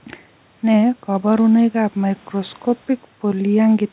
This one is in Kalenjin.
Ne kaborunoik ab microscopic polyangiitis?